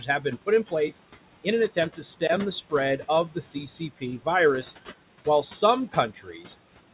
have been put in place in an attempt to stem the spread of the CCP virus, while some countries